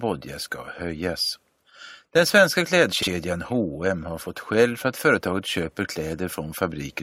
Kambodja ska höjas. Den svenska klädkedjan H&M har fått skäll för att företaget köper kläder från fabriker